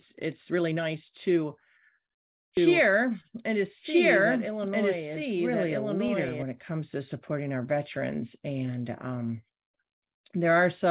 it's really nice to here and to see that Illinois is really a leader when it comes to supporting our veterans. And um, there are